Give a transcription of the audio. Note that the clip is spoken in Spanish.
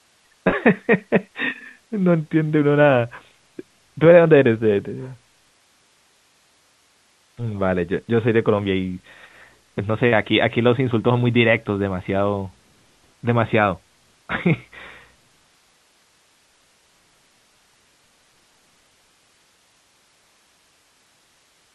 No entiende uno nada. ¿Tú de dónde eres? Mm, Vale, yo, yo soy de Colombia y pues, no sé, aquí, aquí los insultos son muy directos, demasiado, demasiado.